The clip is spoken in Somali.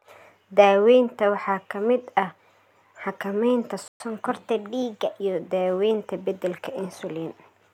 Daaweynta waxaa ka mid ah xakameynta sonkorta dhiigga iyo daaweynta beddelka insulin.